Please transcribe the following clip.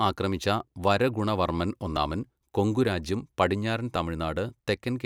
ആക്രമിച്ച വരഗുണവർമ്മൻ ഒന്നാമൻ, കൊങ്കു രാജ്യം, പടിഞ്ഞാറൻ തമിഴ്നാട്, തെക്കൻ